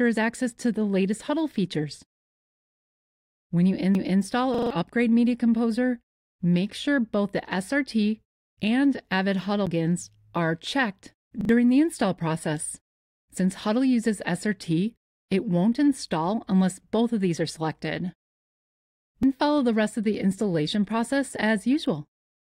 access to the latest Huddle features. When you install or upgrade Media Composer, make sure both the SRT and Avid Huddle plugins are checked during the install process. Since Huddle uses SRT, it won't install unless both of these are selected. Then follow the rest of the installation process as usual.